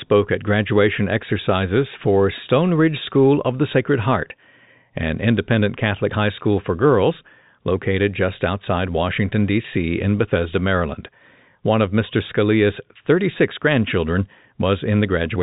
spoke at graduation exercises for Stone Ridge School of the Sacred Heart, an independent Catholic high school for girls located just outside Washington, D.C., in Bethesda, Maryland. One of Mr. Scalia's 36 grandchildren was in the graduating